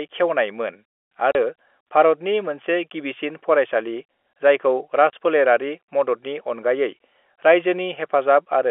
खेवनाय मोन आरो भारतनि मोनसे गिबिसिन फरायसालि जायखौ राजफोलेरारि मददनि अनगायै रायजोनि हेफाजाब आरो